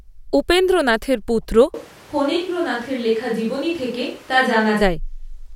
উপেন্দ্রনাথের পুত্র ফণীন্দ্রনাথের লেখা জীবনী থেকে, তা জানা যায়